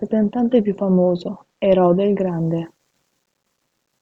rappresentante più famoso, Erode il Grande.